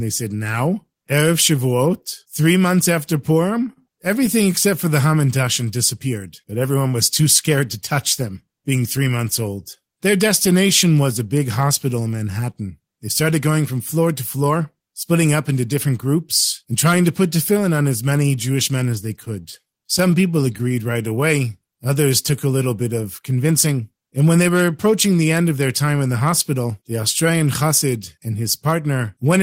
they said, Now? Erev Shavuot? Three months after Purim? Everything except for the Hamantashen disappeared, but everyone was too scared to touch them, being three months old. Their destination was a big hospital in Manhattan, they started going from floor to floor, splitting up into different groups, and trying to put tefillin on as many Jewish men as they could. Some people agreed right away, others took a little bit of convincing. And when they were approaching the end of their time in the hospital, the Australian Hasid and his partner went